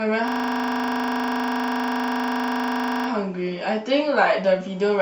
I'm very hungry I think like the video